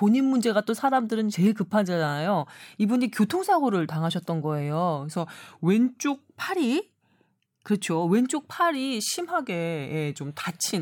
본인 문제가 또 사람들은 제일 급하잖아요. 이분이 교통사고를 당하셨던 거예요. 그래서 왼쪽 팔이 그렇죠. 왼쪽 팔이 심하게 예, 좀 다친